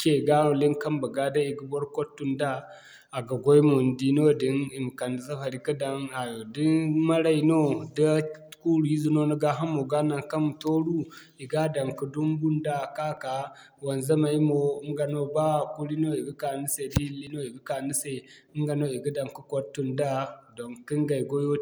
cee ga wala ni kambe ga day i ga bor kwattu nda a goy mo ni di noodin i ma kande safari ka daŋ, da ni maray no, da kuuru ize no ni gaa hamo ga naŋkaŋ tooru, i ga daŋ ka dumbu nda ka'ka, wanzamay mo ɲga no ba kuri no i ga ka ni se da hilli no i ga ka ni se ɲga no i ga daŋ ka kwattu nda, don ka ɲgay gwayo